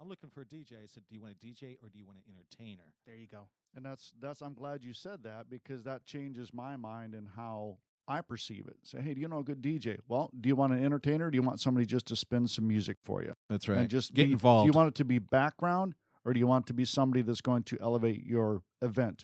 I'm looking for a DJ," I said, "Do you want a DJ or do you want an entertainer?" There you go. And that's that's I'm glad you said that because that changes my mind and how I perceive it. Say, hey, do you know a good DJ? Well, do you want an entertainer? do you want somebody just to spin some music for you? That's right. And just get be, involved. Do you want it to be background or do you want to be somebody that's going to elevate your event,